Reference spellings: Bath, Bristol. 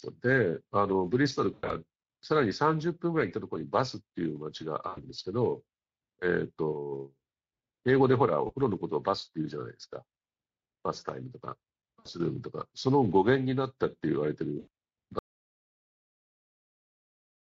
トルで、あの、ブリストルからさらに30分ぐらい行ったところにバスっていう街がんですけど、えっと、英語でほら、お風呂のことをバスって言うじゃないですか。バスタイムとか、スルームとか、その語源になったって言われてる場